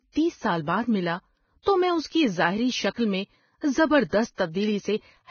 تیس سال بعد ملا تو میں اس کی ظاہری شکل میں زبردست تبدیلی سے